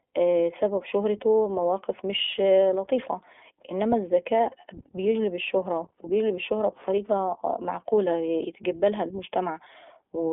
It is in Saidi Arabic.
سبب شهرته مواقف مش لطيفة. انما الذكاء بيجلب الشهر بطريقة معقولة يتقبلها المجتمع